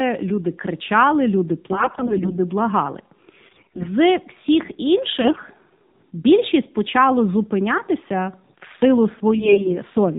люди кричали, люди плакали, люди благали. З всіх інших більшість почало зупинятися в силу своєї совісті